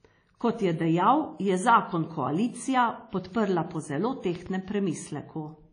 Kot je dejal, je zakon koalicija podprla po zelo tehtnem premisleku.